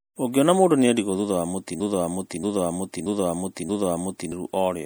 ũngĩona mũndũ nĩerigwo thutha wa mũtino orĩo